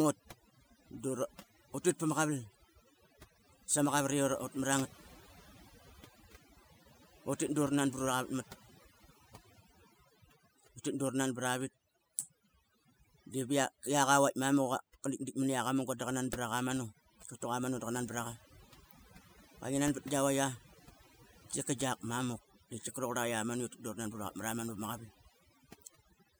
dutit pama qaval sama qavat yutmarangat utit duranan prura qavatmat utit durnan bat avit divlak avaitk mamule iqa ditdit mana ma munga da qa tkika rauqura ia manu utit duranan prova qavatmat amanupama qaval.